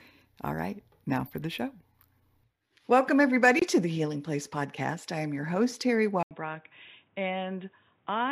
All right, now for the show. Welcome, everybody, to the Healing Place podcast. I am your host, Terry Wilbrock, and I